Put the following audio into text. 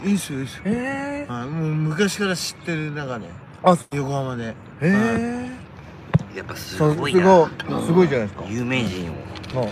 いいっすよいいっすよへえもう昔から知ってる中で横浜でへえやっぱすごいなすごいじゃないですか有名人を